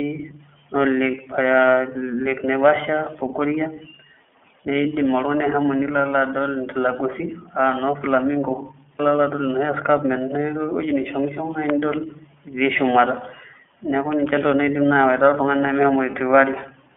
noo lake naivasha, bogoria nidim oltungani ashomo nilo adol intilagosi aa noo flamingo nilo alo adol enoshi escarpment enoshi wueji naishongishong nai nidol itii shumata neeku ninche ntokitin naidim awaita iltungani meshomo rift valley.